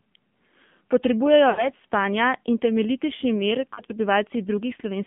Potrebujejo več spanja in temeljitejši mir kot prebivalci drugih